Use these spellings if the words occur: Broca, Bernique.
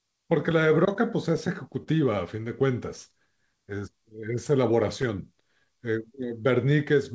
porque la de Broca pues es ejecutiva a fin de cuentas, es, es elaboración. Eh, eh, Bernique es